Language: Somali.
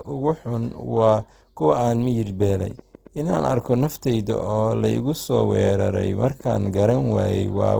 ugu xun waa kuwa aan miyir beelay. In aan arko naftayda oo la igu soo weeraray markaan garan waayey waa